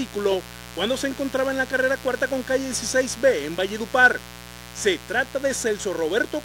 vehículo cuando se encontraba en la carrera cuarta con calle 16B en Valledupar. Se trata de Celso Roberto